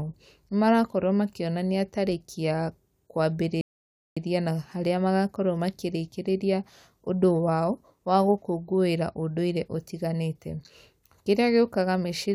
Nĩ marakorwo makĩonania tarĩki ya kwambĩrĩria na harĩa magakorwo makĩrĩkĩrĩria ũndũ wao, wa gũkũngũĩra ũndũire ũtiganĩte. Kĩrĩa gĩũkaga meciria-inĩ